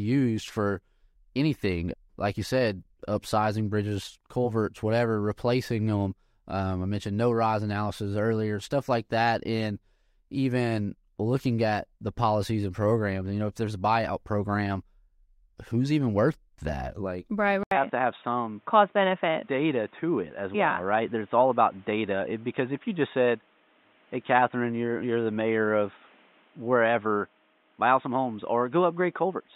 used for anything, like you said, upsizing bridges, culverts, whatever, replacing them. Um, I mentioned no rise analysis earlier, stuff like that, and even looking at the policies and programs. You know, if there's a buyout program, who's even worth that. Like, right, right. You have to have some cause benefit data to it as yeah. well, right? There's all about data it, because if you just said, "Hey, Catherine, you're you're the mayor of wherever, buy out some homes or go upgrade culverts."